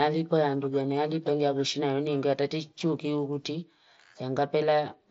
kwa yanayari ngengea kuishi na yoningo. Hatati chukiu kuti. Yangapela